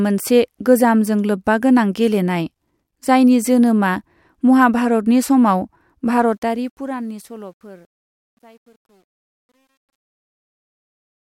मोनसे गोजामजों लोब्बागोनां गेलेनाय, जायनि जोनोमआ महाभारतनि समाव भारतारि पुराननि सल'फोर, जायफोरखौ ब्रैरोजा बोसोर सिगांनि होनना